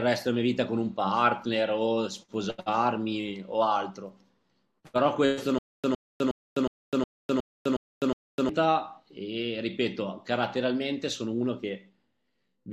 resto della mia vita con un partner o sposarmi o altro. Però questo non spaventa e ripeto, caratterialmente sono uno che